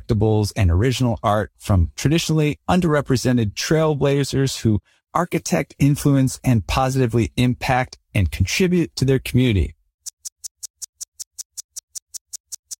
collectibles and original art from traditionally underrepresented trailblazers who architect, influence, and positively impact and contribute to their community. Let's